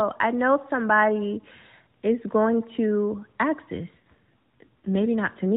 I know somebody is going to ask this. Maybe not to